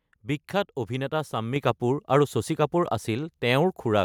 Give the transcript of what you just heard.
বিখ্যাত অভিনেতা শম্মি কাপুৰ আৰু শশী কাপুৰ আছিল তেওঁৰ খুড়াক।